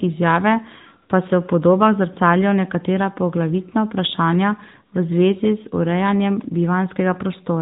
izjave pa se v podobah zrcalijo nekatera poglavitna vprašanja v zvezi z urejanjem bivanjskega prostora.